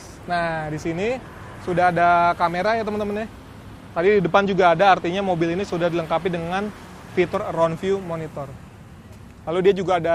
Nah, di sini sudah ada kamera ya teman-teman ya. Tadi di depan juga ada, artinya mobil ini sudah dilengkapi dengan fitur round view monitor. Lalu dia juga